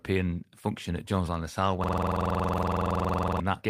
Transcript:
pan-European function at Jones Lang LaSalle when that